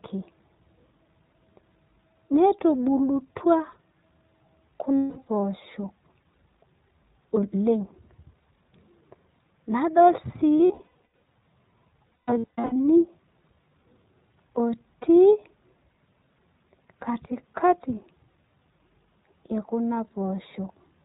netubulutua kuna poosho nadol sii olchani otii katikati ekuna poosho